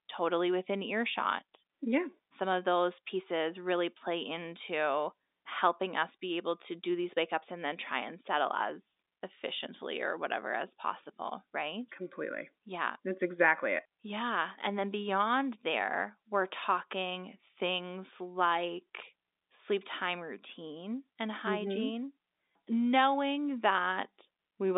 totally within earshot. Yeah. Some of those pieces really play into helping us be able to do these wake ups and then try and settle as efficiently or whatever as possible, right? Completely. Yeah. That's exactly it. Yeah. And then beyond there, we're talking things like sleep time routine and mm-hmm. hygiene. Mm-hmm knowing that we